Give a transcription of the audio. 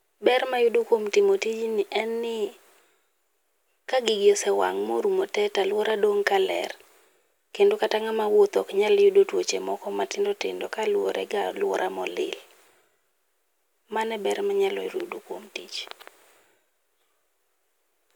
Ber mayudo kuom timo tijni en ni ka gigi osewang morumo tee to aluora dong kaler kendo kata ngama wuotho ok nyal yudo tuoche moko matindo tindo kaluore koda aluora molil. Mano e ber manyalo yudo kuom tich